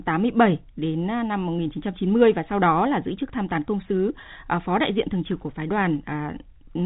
1987 đến à, năm 1990 và sau đó là giữ chức tham tán công sứ à, phó đại diện thường trực của phái đoàn à,